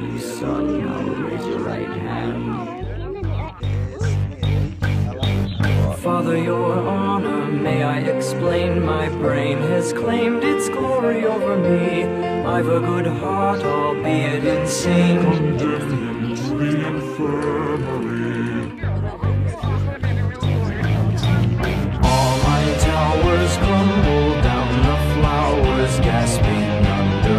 be so. Father, your honor, may I explain my brain has claimed its glory over me. I've a good heart, albeit insane.